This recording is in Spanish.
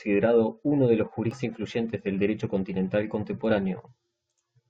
considerado uno de los juristas más influyentes del Derecho continental contemporáneo.